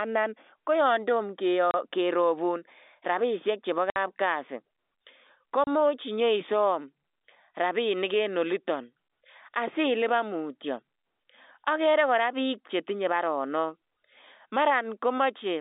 ana koyon tomo keropun rapisiek chobo kapkasi. Komuch inyeisom rapinik en oliton asilipan mutyo. Agere kora biik chetinye baronok mara komeche